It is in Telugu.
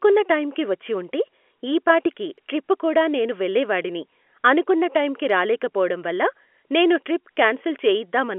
అనుకున్న టైంకి వచ్చి ఉంటే ఈపాటికి ట్రిప్పు కూడా నేను వెళ్ళేవాడిని. అనుకున్న టైంకి రాలేకపోవటం వల్ల నేను ట్రిప్ క్యాన్సిల్